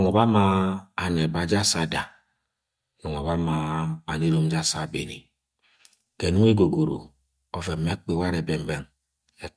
ba ma. anẹba jẹ asa ada, nungọ ba ama. Aneron je asa abene gẹ nungọ egogoro ọvẹn mẹ ẹkpi wanẹ be̠ng beng ekpi